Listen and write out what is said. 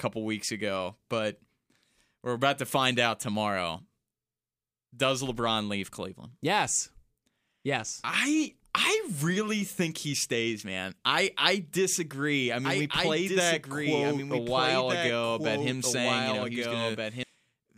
couple weeks ago, but we're about to find out tomorrow. Does LeBron leave Cleveland? Yes. Yes. I I really think he stays, man. I I disagree. I mean, we played that quote a while ago about him saying, you know, he was going to